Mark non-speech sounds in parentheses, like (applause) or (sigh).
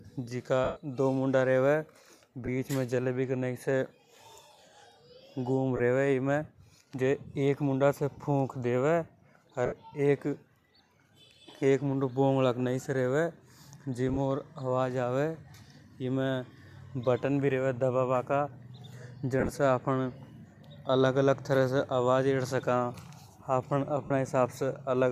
जीका दो मुंडा रेवे बीच में जलेबी की नई से (noise) घूम रेवे जे एक मुंडा से फुक दे वे अर एक मुंडो भोंगला के नई से रेवे जीमे होर आवाज आवे इमें बटन भी रेवे दबाबा का जन से आफ़न अलग-अलग